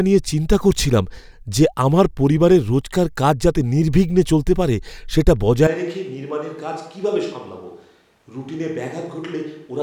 নিয়ে চিন্তা করছিলাম যে আমার পরিবারের রোজকার কাজ যাতে নির্বিঘ্নে চলতে পারে সেটা বজায় রেখে নির্মাণের কাজ কীভাবে সামলাব। রুটিনে ব্যাঘাত ঘটলে ওরা